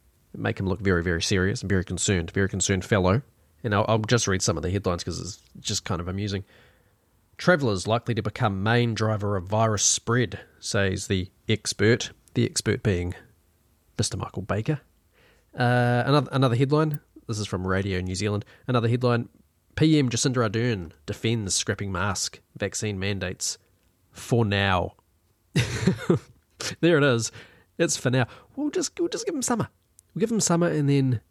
make him look very, very serious and very concerned, very concerned fellow. And I'll, I'll just read some of the headlines because it's just kind of amusing. Travellers likely to become main driver of virus spread, says the expert. The expert being Mr. Michael Baker. Uh, another, another headline. This is from Radio New Zealand. Another headline PM Jacinda Ardern defends scrapping mask vaccine mandates for now. there it is. It's for now. We'll just we'll just give them summer. We'll give them summer, and then